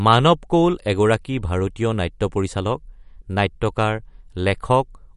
মানৱ কৌল এগৰাকী ভাৰতীয় নাট্য পৰিচালক, নাট্যকাৰ, লেখক,